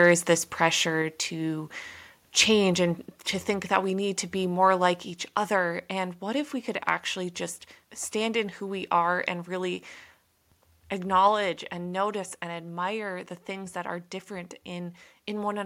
is this pressure to change and to think that we need to be more like each other. And what if we could actually just stand in who we are and really acknowledge and notice and admire the things that are different in in one